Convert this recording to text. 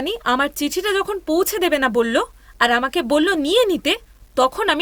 আমার চিঠিটা যখন পৌঁছে দেবে না বলল আর আমাকে বলল নিয়ে নিতে তখন আমি